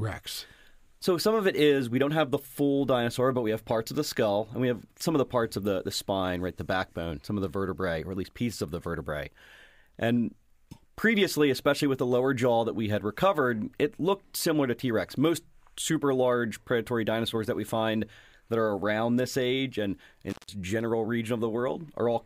Rex? So some of it is we don't have the full dinosaur, but we have parts of the skull, and we have some of the parts of the, the spine, right, the backbone, some of the vertebrae, or at least pieces of the vertebrae. And previously, especially with the lower jaw that we had recovered, it looked similar to T Rex. Most super large predatory dinosaurs that we find that are around this age and in general region of the world are all